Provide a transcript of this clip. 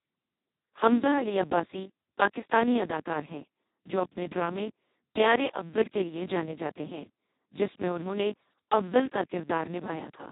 حمزہ علی عباسی پاکستانی اداکار ہیں جو اپنے ڈرامے پیارے افضل کے لیے جانے جاتے ہیں جِس میں انہوں نے افضل کا کِردار نبھایا تھا۔